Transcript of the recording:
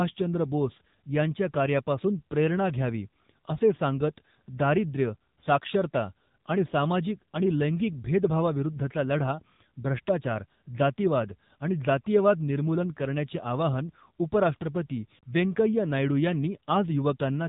सुभाषचंद्र बोस यांच्या कार्यापासून प्रेरणा घ्यावी, असे सांगत दारिद्र्य, साक्षरता आणि सामाजिक आणि लैंगिक भेदभावाविरुद्धचा लढा, भ्रष्टाचार, जातीवाद आणि जातीयवाद निर्मूलन करण्याचे आवाहन उपराष्ट्रपती वेंकय्या नायडू यांनी आज युवकांना